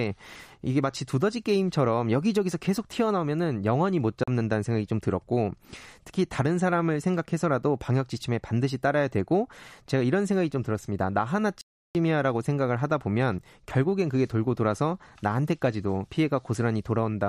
이게 마치 두더지 게임처럼 여기저기서 계속 튀어나오면은 영원히 못 잡는다는 생각이 좀 들었고 특히 다른 사람을 생각해서라도 방역 지침에 반드시 따라야 되고 제가 이런 생각이 좀 들었습니다. 나 하나쯤이야라고 생각을 하다 보면 결국엔 그게 돌고 돌아서 나한테까지도 피해가 고스란히 돌아온다는